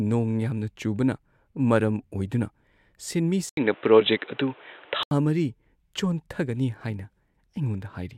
ꯅꯣꯡ ꯌꯥꯝꯅ ꯆꯨꯕꯅ ꯃꯔꯝ ꯑꯣꯏꯗꯨꯅ ꯁꯤꯟꯃꯤꯁꯤꯡꯅ ꯄ꯭ꯔꯣꯖꯦꯛ ꯑꯗꯨ ꯊꯥ ꯴ ꯆꯣꯟꯊꯒꯅꯤ ꯍꯥꯏꯅ ꯑꯩꯉꯣꯟꯗ ꯍꯥꯏꯔꯤ꯫